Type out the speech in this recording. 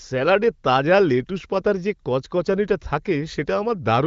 স্যালাডে তাজা লেটুস পাতার যে কচকচানিটা থাকে, সেটা আমার দারুণ